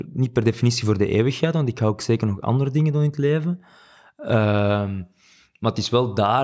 niet per definitie voor de eeuwigheid, want ik ga ook zeker nog andere dingen doen in het leven. Ehm, maar het is wel daar